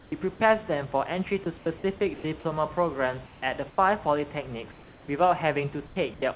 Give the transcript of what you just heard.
it prepares them for entry to specific diploma programmes at the five polytechnics without having to take their